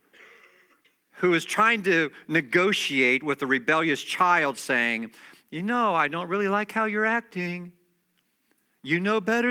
who is trying to negotiate with a rebellious child saying, You know, I don't really like how you're acting. You know better